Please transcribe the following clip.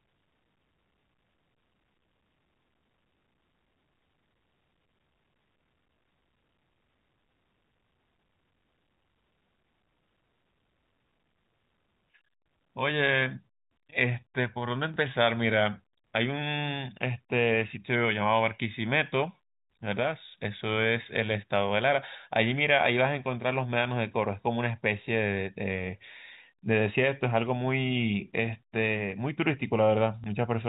Oye, este, ¿por dónde empezar? Mira, hay un este sitio llamado Barquisimeto, ¿verdad? Eso es el estado de Lara. Allí, mira, ahí vas a encontrar los médanos de Coro. Es como una especie de, de- de desierto. Es algo muy, este, muy turístico, la verdad. Muchas